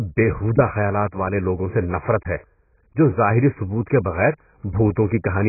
بے ہودہ خیالات والے لوگوں سے نفرت ہے جو ظاہری ثبوت کے بغیر بھوتوں کی کہانیاں